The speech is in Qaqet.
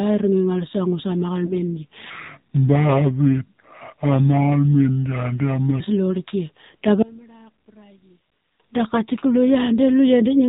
i ra lura ngingarl sa ngua ma qalmingi bavit ama qalmingia di ama slurlki dav ama rlak pra qi. Dap kaitika luqa de luqe dep